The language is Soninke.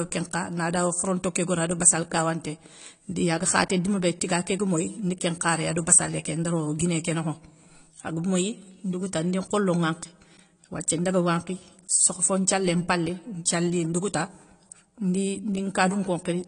kén nkha na da foronto ké goro ado bassale kawanté ndi aga khaté di ma bé tiga ké ga moyi ndi kén nkha rey ado bassalé ké nda ro guiné ké nokho, aga moyi ndougouta ndi nkholo nwankhi. Wathia ndaga wankhi, sokhofo nthialé mpalé, nthiali ndougouta ndi ndi nkadounko nkhiri